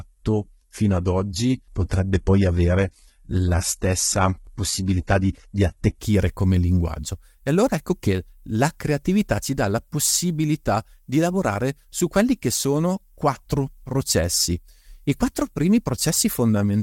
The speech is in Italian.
fatto fino ad oggi potrebbe poi avere la stessa possibilità di, di attecchire come linguaggio. E allora ecco che la creatività ci dà la possibilità di lavorare su quelli che sono quattro processi. I quattro primi processi fondamentali